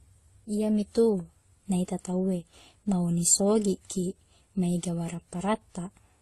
iya mitu naita tauwe. Mauni sogiqkiq, maega warapparatta,